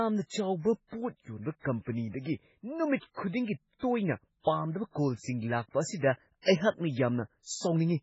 ꯆꯥꯎꯕ ꯄꯣꯠ ꯌꯣꯟꯕ ꯀꯝꯄꯅꯤꯗꯒꯤ ꯅꯨꯃꯤꯠ ꯈꯨꯗꯤꯡꯒꯤ ꯇꯣꯏꯅ ꯄꯥꯝꯗꯕ ꯀꯣꯜꯁꯤꯡ ꯂꯥꯛꯄ ꯑꯁꯤꯗ ꯑꯩꯍꯥꯛꯅ ꯌꯥꯝꯅ ꯁꯥꯎꯅꯤꯡꯉꯤ ꯫